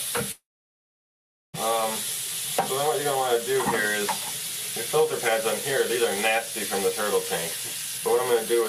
Um, so then what you're going to want to do here is, your filter pads on here, these are nasty from the turtle tank. But what I'm going to do